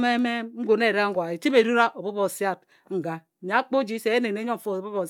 ngun eyere ago a e chǝbhe e rura obhǝbhe o sea wut nga. Nne a kpo ji se n yehe nne nnyo mfo obhǝbhe o